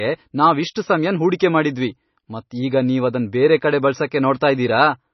ನಾವ್ ಇಷ್ಟ್ ಸಮ್ಯನ್ ಹೂಡಿಕೆ ಮಾಡಿದ್ವಿ. ಮತ್ ಈಗ ನೀವ್ ಅದನ್ ಬೇರೆ ಕಡೆ ಬಳ್ಸಕ್ಕೆ ನೋಡ್ತಾ ಇದ್ದೀರಾ